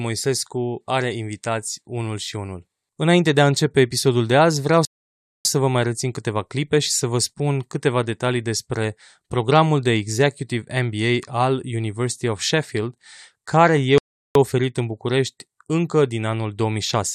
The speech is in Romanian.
Moisescu are invitați unul și unul. Înainte de a începe episodul de azi, vreau să vă mai rețin câteva clipe și să vă spun câteva detalii despre programul de Executive MBA al University of Sheffield, care e oferit în București încă din anul 2006.